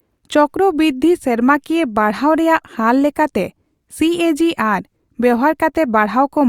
ᱪᱚᱠᱠᱨᱚᱵᱨᱤᱫᱽᱫᱷᱤ ᱥᱮᱨᱢᱟᱠᱤᱭᱟᱹ ᱵᱟᱲᱦᱟᱣ ᱨᱮᱭᱟᱜ ᱦᱟᱨ ᱞᱮᱠᱟᱛᱮ (ᱥᱤᱮᱡᱤᱟᱨ) ᱵᱮᱣᱦᱟᱨ ᱠᱟᱛᱮ ᱵᱟᱲᱦᱟᱣ ᱠᱚ